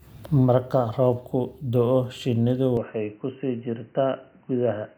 Marka roobku da'o, shinnidu waxay ku sii jirtaa gudaha.